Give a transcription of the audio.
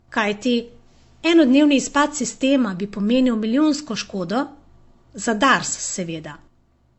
Kajti, enodnevni izpad sistema bi pomenil milijonsko škodo, za Dars, seveda.